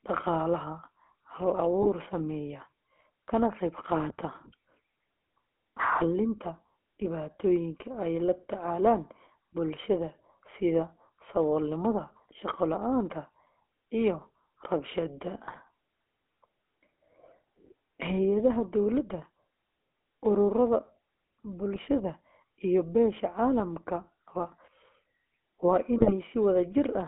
dhaqaalaha, hal-abuur sameeya, kana qeybqaata xallinta dhibaatooyinka ay la tacaalayaan bulshada sida saboolnimada, shaqo la’aanta, iyo rabshadaha. Hay’adaha dowladda, ururrada bulshada, iyo beesha caalamkaba waa inay si wadajir